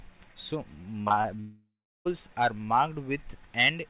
so magnet poles are marked with and